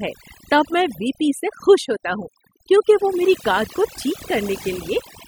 ہے تب میں وی پی سے خوش ہوتا ہوں کیونکہ وہ میری کار کو ٹھیک کرنے کے لیے